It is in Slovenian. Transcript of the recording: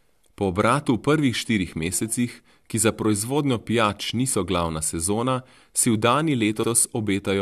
Po obratu v prvih štirih mesecih, ki za proizvodnjo pijač niso glavna sezona, si v Dani letos obetajo